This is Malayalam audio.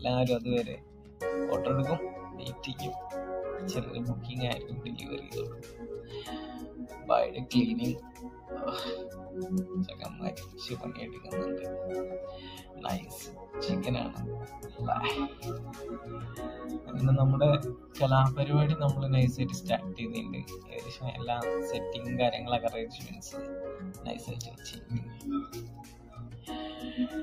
എല്ലാവരും അതുവരെ ഓർഡർ എടുക്കും വെയിറ്റ് ചെയ്യും ചെറിയ ബുക്കിംഗ് ആയിരിക്കും ഡെലിവറി ചെയ്ത് കൊടുക്കും ബൈഡ് ക്ലീനിങ് ചെക്കന്മാർ ശിവ പണിയെടുക്കുന്നുണ്ട് നൈസ് ചിക്കനാണ് അങ്ങനെ നമ്മുടെ കലാപരിപാടി നമ്മൾ നൈസായിട്ട് സ്റ്റാർട്ട് ചെയ്തിട്ടുണ്ട് ഏകദേശം എല്ലാ സെറ്റിങ്ങും കാര്യങ്ങളൊക്കെ അറേഞ്ച്മെൻറ്റ്സ് നൈസായിട്ട് ചെയ്യുന്നുണ്ട്